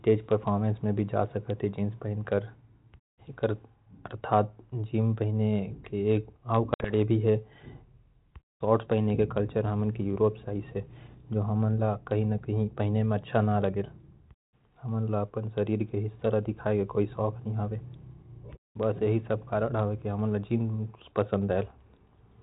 अच्छा है जींस पहनना।